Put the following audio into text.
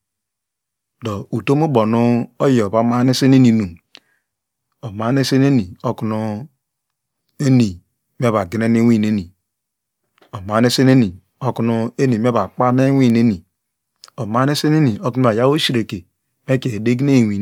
do utomu bonu oyi ovama hnesesneyi omahnes eneni okunu eni mevagnene inwinwni omahnes seneni okunu evo yaw osireke ekien edeginwy